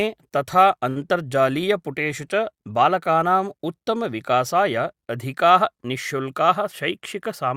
तथा अन्तर्जालीयपुटेषु च बालकानां उत्तमविकासाय अधिकाः निश्शुल्काः शैक्षिकसामग्र्यः